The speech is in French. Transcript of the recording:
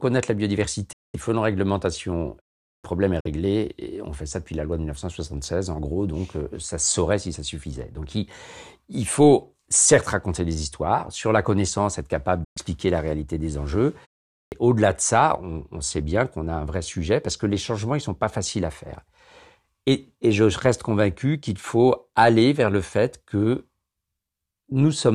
connaître la biodiversité, il faut une réglementation, et problème est réglé, et on fait ça depuis la loi de 1976, en gros, donc euh, ça saurait si ça suffisait. Donc il, faut certes raconter des histoires, sur la connaissance, être capable d'expliquer la réalité des enjeux, mais au-delà de ça, on, sait bien qu'on a un vrai sujet, parce que les changements, ils sont pas faciles à faire. Et, et je reste convaincu qu'il faut aller vers le fait que nous sommes